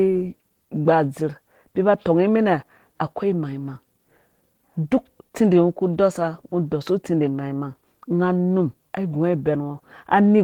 igba adzir mbi ba tɔng ni mine akwai igba adzzir mbi ba tong ni minɛ akwai imangmang duk tsindi ngo ku dɔsa